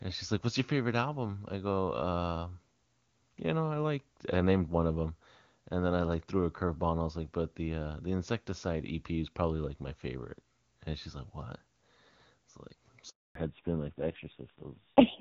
and she's like, "What's your favorite album?" I go, uh, "You know, I like." I named one of them, and then I like threw a curveball, and I was like, "But the uh, the Incesticide EP is probably like my favorite." And she's like, "What?" It's like saw head spin like The Exorcist. I was